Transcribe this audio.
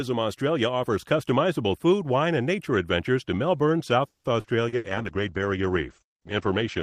Australia offers customizable food, wine, and nature adventures to Melbourne, South Australia, and the Great Barrier Reef. Information